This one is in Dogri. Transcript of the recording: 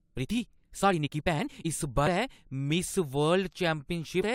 प्रीति! साढ़ी निक्की भैन इस बʼरै मिस वर्ल्ड चैंपियनशिप आस्तै